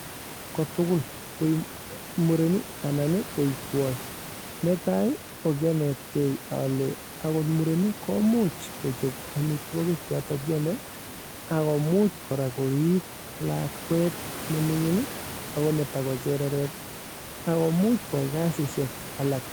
ko tugul koi muren ko ki anetegei ale ogot muren komuch kochob amitwogik choto chekiome ak ko much kora korib lakwet nemingin netako chereret ak ko much koyai kasisyek alak